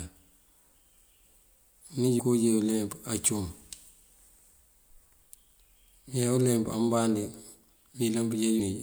Unij koowun jee uleemp acum. Mëyá uleemp ambandí mëyëlan pënjeej unij